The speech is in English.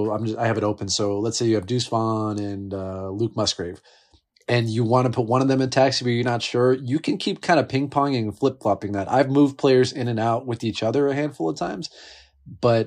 I'm just, I have it open. So let's say you have Deuce Vaughn and uh, Luke Musgrave, and you want to put one of them in taxi, but you're not sure. You can keep kind of ping ponging and flip flopping that. I've moved players in and out with each other a handful of times, but